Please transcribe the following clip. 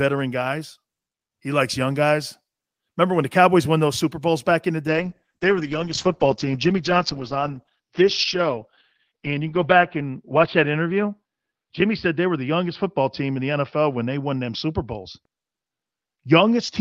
veteran guys. He likes young guys. Remember when the Cowboys won those Super Bowls back in the day? They were the youngest football team. Jimmy Johnson was on this show. And you can go back and watch that interview. Jimmy said they were the youngest football team in the NFL when they won them Super Bowls. Youngest